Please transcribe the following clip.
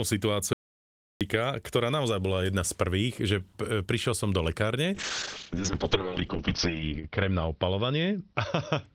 situáciou Mexika, ktorá naozaj bola jedna z prvých, že e, prišiel som do lekárne, kde sme potrebovali kúpiť si krem na opalovanie